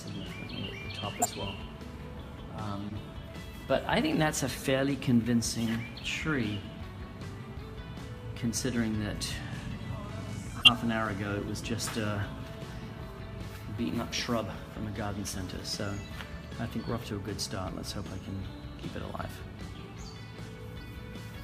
significantly at the top as well. Um, but I think that's a fairly convincing tree considering that half an hour ago it was just a beaten up shrub from a garden center. So I think we're off to a good start. Let's hope I can keep it alive.